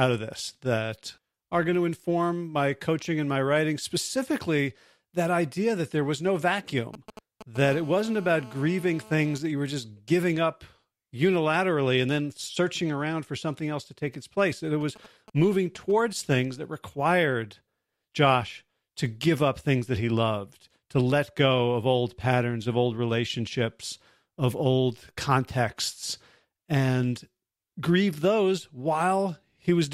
out of this that are going to inform my coaching and my writing, specifically that idea that there was no vacuum, that it wasn't about grieving things that you were just giving up unilaterally and then searching around for something else to take its place, that it was moving towards things that required Josh to give up things that he loved, to let go of old patterns, of old relationships, of old contexts, and grieve those while he was